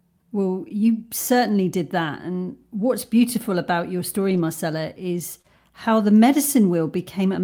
well you certainly did that and what's beautiful about your story marcela is how the medicine wheel became a